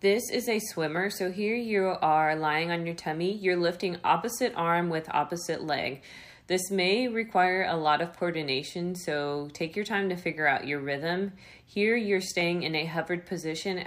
This is a swimmer, so here you are lying on your tummy. You're lifting opposite arm with opposite leg. This may require a lot of coordination, so take your time to figure out your rhythm. Here you're staying in a hovered position